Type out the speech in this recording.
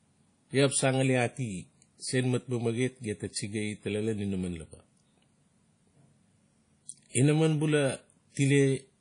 Ge xap san ngali ati sen mat maamahet gem ta tsigai tala ian inaman laba. Inaman bula tile